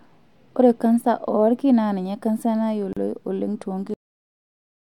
Ore kansa oolki naa ninye kansa nayioloi oleng' toonkituak